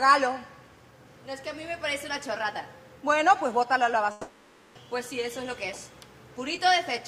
regalo. No es que a mí me parece una chorrata. Bueno, pues bótalo a la basura. Pues sí, eso es lo que es. Purito desecho.